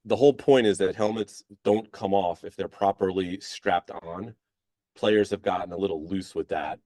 the whole point is that helmets don't come off if they're properly strapped on. Players have gotten a little loose with that,